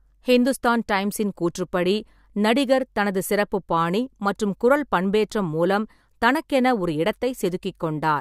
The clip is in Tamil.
ஹிந்துஸ்தான் டைம்ஸின் கூற்றுப்படி, "நடிகர் தனது சிறப்பு பாணி மற்றும் குரல் பண்பேற்றம் மூலம் தனக்கென ஒரு இடத்தை செதுக்கிக் கொண்டார்."